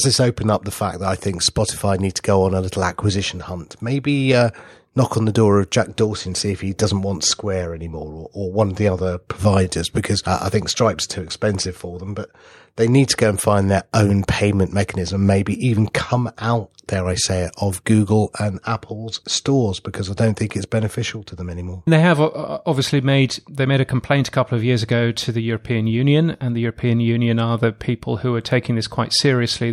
this open up the fact that I think Spotify need to go on a little acquisition hunt? Maybe uh, knock on the door of Jack Dorsey and see if he doesn't want Square anymore or, or one of the other providers because I, I think Stripe's too expensive for them. But they need to go and find their own payment mechanism, maybe even come out, dare I say it, of Google and Apple's stores because I don't think it's beneficial to them anymore. they have uh, uh, obviously made they made a complaint a couple of years ago to the European Union, and the European Union are the people who are taking this quite seriously.